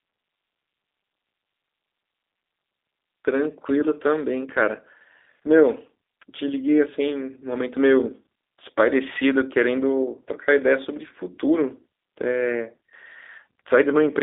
Tranquilo também, cara. Meu, te liguei assim, num momento meio desparecido, querendo trocar ideia sobre futuro. É, saí do meu emprego